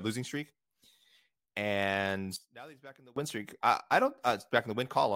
losing streak. And now that he's back in the win streak, I, I don't uh, back in the win column.